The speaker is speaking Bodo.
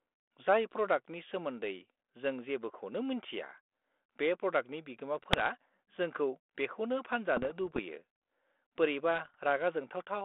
जाय प्रडाक्टनि सोमोन्दै जों जेबोखौनो मोनथिया बे प्रडाक्टनि बिगोमाफोरा जोंखौ बेखौनो फानजानो लुबैयो, बोरैबा रागा जोंथावथाव